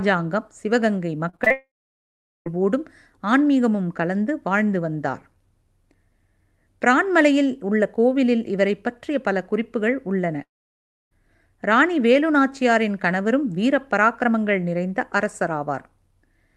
ராஜாங்கம் சிவகங்கை மக்கள் நெகிழ்வோடும் ஆன்மீகமும் கலந்து வாழ்ந்து வந்தார் பிரான்மலையில் உள்ள கோவிலில் இவரை பற்றிய பல குறிப்புகள் உள்ளன ராணி வேலு நாச்சியாரின் கணவரும் வீர பராக்கிரமங்கள் நிறைந்த அரசராவார்